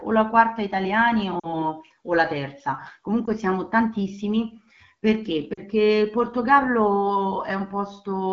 o la quarta italiani o o la terza. Comunque siamo tantissimi perché? Perché il Portogallo è un posto